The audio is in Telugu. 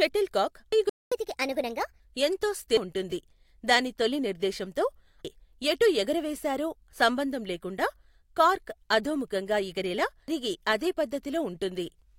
షెటిల్ కాక్ వాయుగతికి అనుగుణంగా ఎంతో స్థిరముగా ఉంటుంది. దాని తొలి నిర్దేశంతో, ఎటు ఎగురవేసారో సంబంధం లేకుండా, కార్క్ అధోముఖంగా ఎగిరేలా తిరిగి అదే పధ్ధతిలో ఉంటుంది.